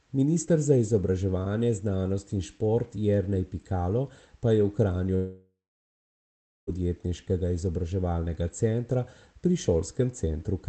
Minister za izobraževanje, znanost in šport Jernej Pikalo pa je v Kranju Medpodjetniškega izobraževalnega centra pri Šolskem centru